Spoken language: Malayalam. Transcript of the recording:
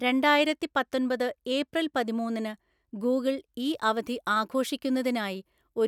രണ്ടായിരത്തിപത്തൊന്‍പത് ഏപ്രിൽ പതിമൂന്നിനു ഗൂഗിൾ ഈ അവധി ആഘോഷിക്കുന്നതിനായി